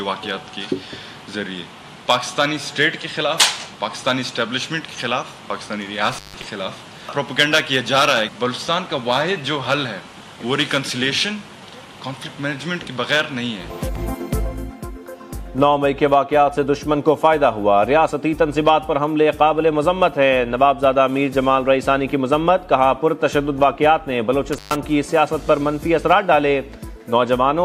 वाक़ात के ज़रिए पाकिस्तानी स्टेट के ख़िलाफ़ पाकिस्तानी इस्टेबलिशमेंट के ख़िलाफ़ पाकिस्तानी रियासत ख़िलाफ़ प्रोपोगंडा किया जा रहा है बलुस्तान का वाद जो हल है वो रिकनसिलेशन कॉन्फ्लिक्ट मैनेजमेंट के बगैर नहीं है नौ मई के वाकत से दुश्मन को फ़ायदा हुआ रियासती तनसीबात पर हमले काबिल मजम्मत हैं नवाबजादा मीर जमाल रईसानी की मजम्मत कहा पुरतशद वाकत ने बलूचिस्तान की सियासत पर मनफी असरा डाले नौजवानों